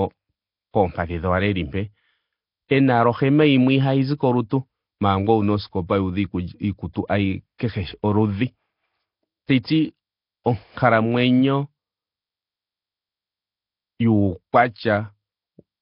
koompadhi dhowala eli mpee. Ena ashike ohema yimwe ihaayizi kolutu. maara ngweye owuna oskopa yuudha iikulya iikutu ayih kehe eludhi. tashiti onkalamwenyo yuukwatya